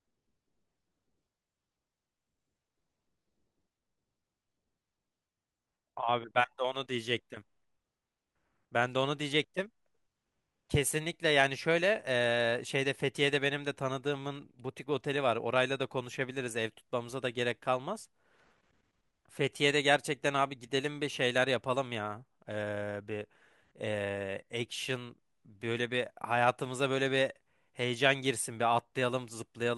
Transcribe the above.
Abi ben de onu diyecektim. Ben de onu diyecektim. Kesinlikle yani şöyle eee, şeyde Fethiye'de benim de tanıdığımın butik oteli var. Orayla da konuşabiliriz. Ev tutmamıza da gerek kalmaz. Fethiye'de gerçekten abi gidelim bir şeyler yapalım ya. Ee, bir ee, action böyle bir hayatımıza böyle bir heyecan girsin. Bir atlayalım, zıplayalım,